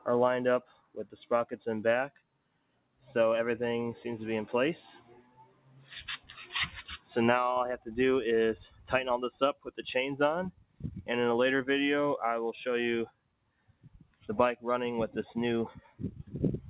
are lined up with the sprockets in back so everything seems to be in place so now all I have to do is tighten all this up put the chains on and in a later video I will show you the bike running with this new